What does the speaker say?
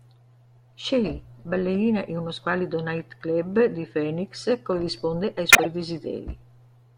Cherie, ballerina in uno squallido night club di Phoenix, corrisponde ai suoi desideri.